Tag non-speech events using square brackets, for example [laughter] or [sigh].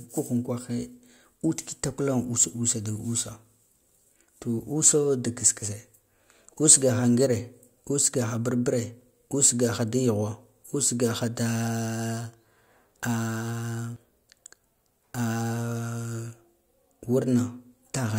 guh ukwahe ud kitakula usa da usa to uso dik kiss kisse usgaha ngire usgha burbure usgaha da egho usgaha da [hesitation] wurna daghane